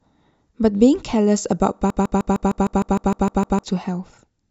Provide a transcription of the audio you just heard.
but being careless about bathroom to health